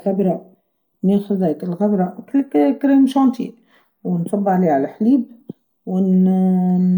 غبرة ناخذ هكا الغبرة وكل كريم شانتي ونصب عليها الحليب ونخدم